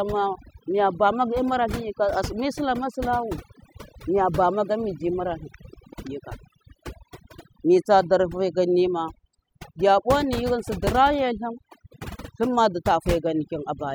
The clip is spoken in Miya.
sɨlama mi sɨlama silawu miya bama gam mibi maratlɨn ge mara tlɨn yika mi sɨlama sɨlawu miya bama gan maratlɨ, yɨka mitsa darhɨ tlɨn nikim gyaɓoni ghɨnsɨ dɨ rayetlɨn tlɨmma dɨ ta fe gam nikin